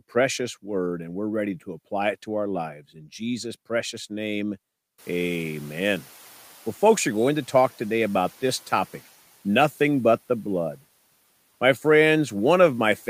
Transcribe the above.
precious word, and we're ready to apply it to our lives. In Jesus' precious name, amen. Well, folks, you're going to talk today about this topic nothing but the blood. My friends, one of my